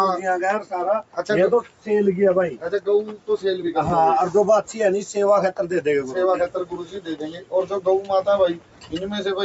यार सारा अच्छा ये तो सेल किया भाई अच्छा गऊ तो सेल भी कर हाँ और जो बात है नहीं सेवा खतर दे देंगे सेवा खतर गुरु जी दे देंगे और जो गौ माता है भाई इनमें से भाई